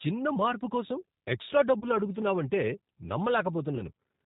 చిన్న మార్పు కోసం ఎక్స్ట్రా డబ్బులు అడుతున్నావంటే నమ్మలేకపోతున్నాను.